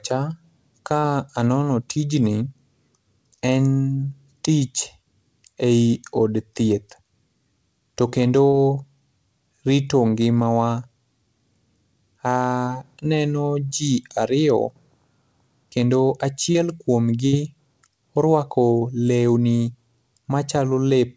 ka anono tijni en tich ei od thieth, to kendo rito ngimawa. Aneno ji ariyo kendo achiel kuomgi orwako lewni machalo lep